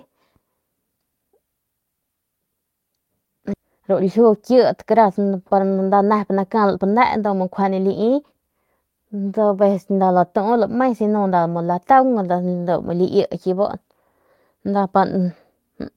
lataung nda riat